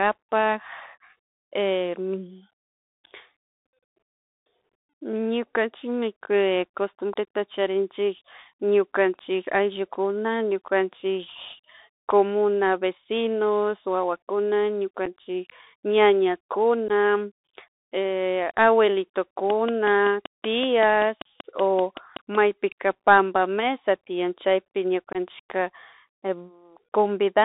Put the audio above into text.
karangapak ñukanchikmi costumbreta charinchik ñukanchik ayllukuna ñukanchik comuna vecinos wawakuna ñukanchik ñañakuna abuelitokuna tias o maypika pambamesa tian chaypi ñukanchikka combidanata